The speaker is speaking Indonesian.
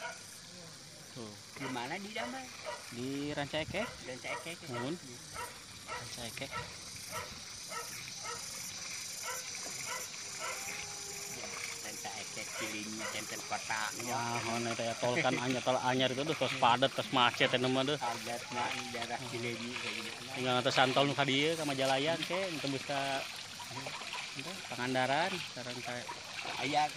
di Rancaeke Rancaeke mohon iya. Rancaeke Rancaeke Cilinyi Jenten Kota wah ya, mana teh ya, tol kan anyar tol anyar itu tuh terus padat terus macet teh nama tuh padat mah iya, daerah Cilinyi kayak gimana tinggal atas santol nu ka dieu ka Majalayan teh tembus ka Pangandaran sekarang saya ayah